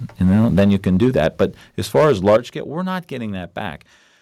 you know, then you can do that. But as far as large scale, we're not getting that back.